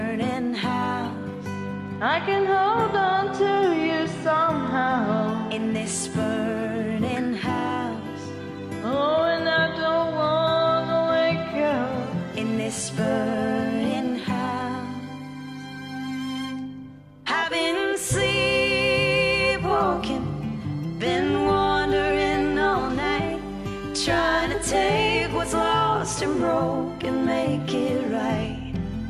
I can hold on to you somehow in this burning house. Oh, and I don't wanna wake up in this burning house. I've been sleepwalking, been wandering all night, trying to take what's lost and broken, make it right